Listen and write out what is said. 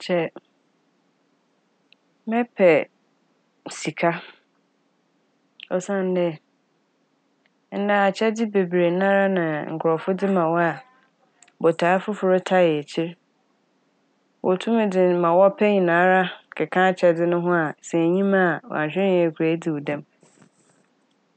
Nkyɛ mɛpɛ sika osiandɛ ndɛ akyɛdze bebree nara nkorɔfo wɔdze ma wo a botae fofor tae ekyir. Wotum dze ma wɔpɛ nyinara keka akyɛdze no ho a sɛ ennyim a ɔannhwɛ ne yie koraa na edzi wo dɛm.